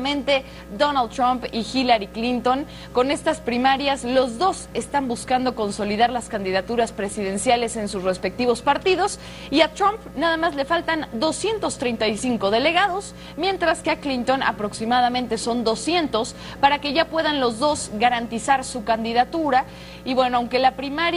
nuevamente Donald Trump y Hillary Clinton. Con estas primarias, los dos están buscando consolidar las candidaturas presidenciales en sus respectivos partidos y a Trump nada más le faltan 235 delegados, mientras que a Clinton aproximadamente son 200 para que ya puedan los dos ganar garantizar su candidatura. Y bueno, aunque la primaria